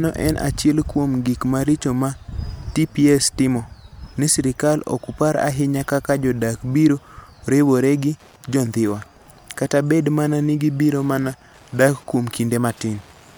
en achiel kuom gik maricho ma TPS timo - ni sirkal ok par ahinya kaka jodak biro riwore gi Jo-Dhiwa, kata bed mana ni gibiro mana dak kuom kinde matin.